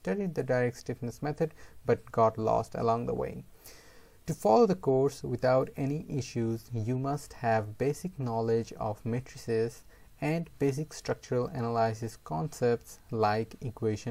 studied the direct stiffness method but got lost along the way. To follow the course without any issues, you must have basic knowledge of matrices and basic structural analysis concepts like equation